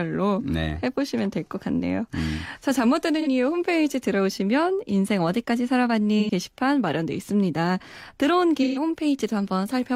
네. 해보시면 될 것 같네요. 음. 자, 잠못 드는 이유 홈페이지 들어오시면 인생 어디까지 살아봤니 게시판 마련돼 있습니다. 들어온 김에 홈페이지도 한번 살펴봐